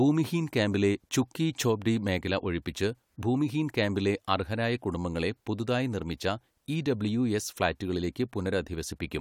ഭൂമിഹീൻ ക്യാമ്പിലെ ഝുഗ്ഗി ഝോപ്ഡി മേഖല ഒഴിപ്പിച്ച്, ഭൂമിഹീൻ ക്യാമ്പിലെ അർഹരായ കുടുംബങ്ങളെ പുതുതായി നിർമിച്ച ഇഡബ്ല്യുഎസ് ഫ്ലാറ്റുകളിലേക്കു പുനരധിവസിപ്പിക്കും.